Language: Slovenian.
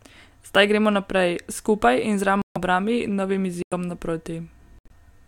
Zdaj gremo naprej, skupaj in z ramo ob rami novim izzivom naproti.